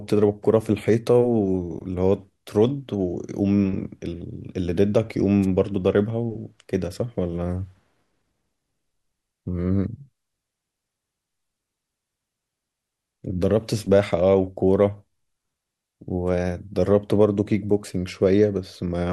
بتضرب الكرة في الحيطة واللي هو ترد ويقوم ال- اللي ضدك يقوم برضو ضاربها وكده صح ولا؟ مم. اتدربت سباحة اه وكورة ودربت برضو كيك بوكسنج شوية بس ما